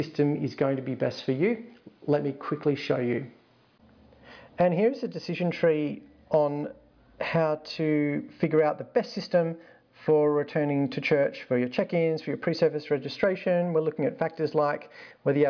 system is going to be best for you. Let me quickly show you. And here's a decision tree on how to figure out the best system for returning to church for your check-ins, for your pre-service registration. We're looking at factors like whether you